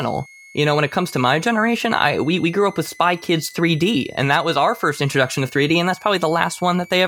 You know, when it comes to my generation, I we we grew up with Spy Kids 3D, and that was our first introduction to 3D, and that's probably the last one that they